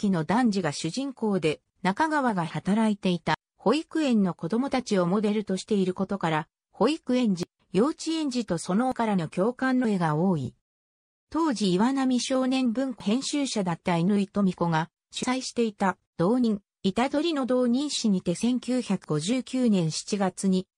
期の男児が主人公で中川が働いていた保育園の子供たちをモデルとしていることから、保育園児、幼稚園児とそのからの共感の声が多い。当時岩波少年文庫編集者だった犬井富子が、主催していた同人、板取の同人誌にて1959年7月に